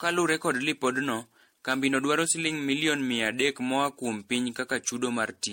Kalure kod lipodno, kambi no dwaro siling milion mia adek moa kuom piny kaka chudo mar